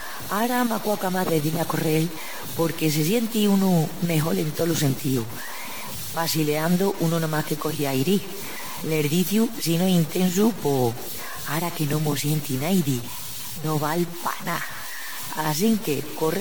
A mí m’aquaca abondu’l cozinal a casa, assinque namás que comu de restorán si es cosa especial o ai de festejal qualisquiá cosa. Ai pocu qu'estuvi un restorán caru,